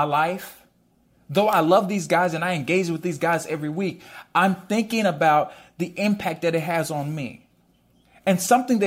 life? Though I love these guys and I engage with these guys every week, I'm thinking about the impact that it has on me. And something